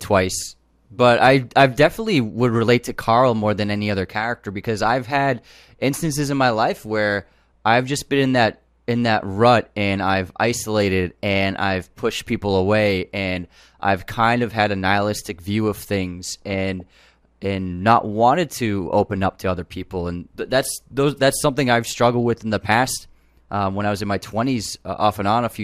twice, but I I definitely would relate to Carl more than any other character because I've had instances in my life where I've just been in that in that rut and I've isolated and I've pushed people away and I've kind of had a nihilistic view of things and and not wanted to open up to other people and that's those that's something I've struggled with in the past um, when I was in my 20s uh, off and on a few